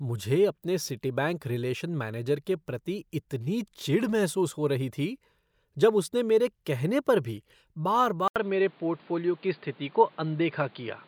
मुझे अपने Citibank relation manager के प्रति इतनी चिढ़ महसूस हो रही थी, जब उसने मेरे कहने पर भी बार बार मेरे पोर्टफ़ोलियो की स्थिति को अनदेखा किया।